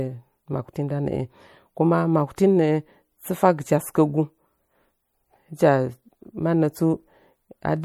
makuti nda nə kuma makuutin nə tsɨfagirchasɨkəguhɨcha mannətsu adi